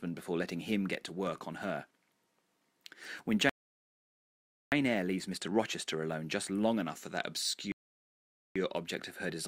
before letting him get to work on her. When Jane Eyre leaves Mr. Rochester alone just long enough for that obscure object of her desire